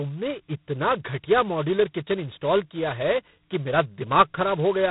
तुमने इतना घटिया मॉड्यूलर किचन इंस्टॉल किया है कि मेरा दिमाग खराब हो गया